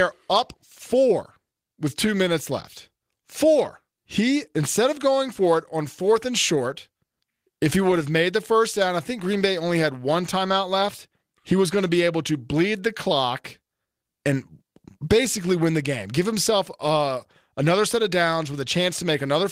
are up four with two minutes left. Four. He, instead of going for it on fourth and short, if he would have made the first down, I think Green Bay only had one timeout left. He was going to be able to bleed the clock and basically win the game, give himself a uh, another set of downs with a chance to make another